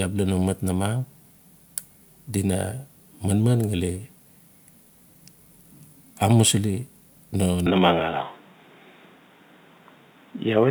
abala mat namang di na manman ngali amusili no namang axau. Ia we